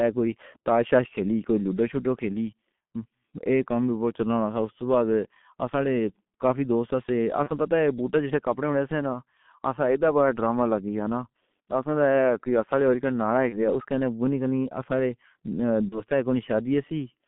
کوئی تاشا کھیلی, کوئی لڈو شڈو کھیلی, یہ کام بھی بہت چلا رہا تھا. اس کے بعد اس نے کافی دوست تھے آسان پتہ ہے بوٹا جیسے کپڑے ہوتے ہیں نا ان سے ایڈراب لگی جانا ہے کہ آسان ہے کیونکہ آسان ہے یا نالائیک اس کے نہ بننے کے نہیں آسان ہے۔ دوست ہے کوئی شادی تھی,